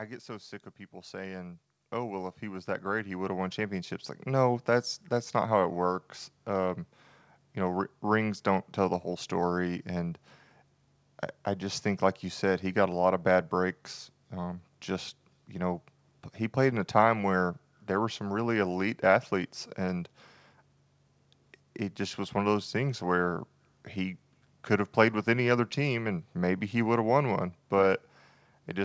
I get so sick of people saying, "Oh, well, if he was that great, he would have won championships." Like, no, that's that's not how it works. Um, you know, r- rings don't tell the whole story, and I, I, just think, like you said, he got a lot of bad breaks. Um, just you know, he played in a time where there were some really elite athletes and it just was one of those things where he could have played with any other team and maybe he would have won one, but it